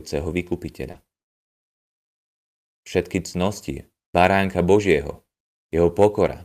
vykupiteľa. Všetky cnosti, baránka Božieho, jeho pokora,